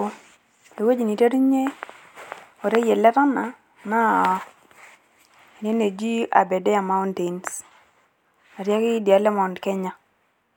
ewueji niterunyie oreyiet le Tana naa ene neji Aberdare mountains natii ake idiaalo e Mount Kenya